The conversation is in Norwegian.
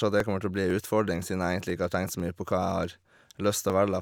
at det kommer til å bli ei utfordring siden jeg egentlig ikke har tenkt så mye på hva jeg har lyst til å velge